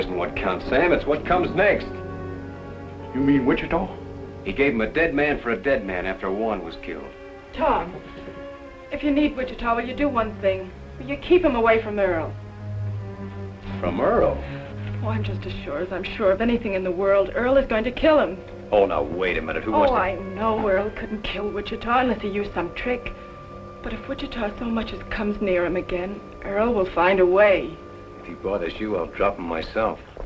isn't what counts, Sam. It's what comes next. You mean Wichita? He gave him a dead man for a dead man after Juan was killed. Tom, if you need Wichita, will you do one thing? Will you keep him away from Earl? From Earl? Oh, I'm just as sure as I'm sure of anything in the world. Earl is going to kill him. Oh, now, wait a minute. Who oh, wants to... I know Earl couldn't kill Wichita unless he used some trick. But if Wichita so much as comes near him again, Earl will find a way. If he bothers you, I'll drop him myself.